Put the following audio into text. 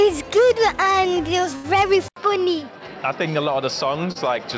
It's good and it was very funny. I think a lot of the songs, like just a lot of